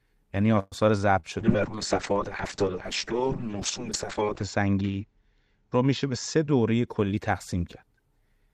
یعنی آثار ضبط شده بر روی صفحات 78 موسوم به صفحات سنگی رو میشه به سه دوره کلی تقسیم کرد.